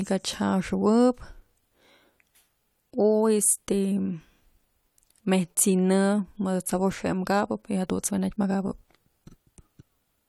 nëkach jaxëwëb o este mëj t'sinë mëdë t'sëbox je'e kabëb jadunt's wenatyë ëkabëb.